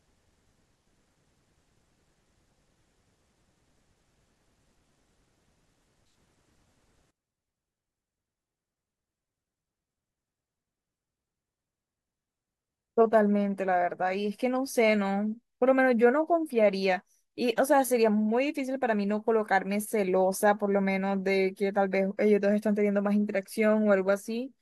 Totalmente, la verdad. Y es que no sé, no. Por lo menos yo no confiaría. Y, o sea, sería muy difícil para mí no colocarme celosa, por lo menos de que tal vez ellos dos están teniendo más interacción o algo así.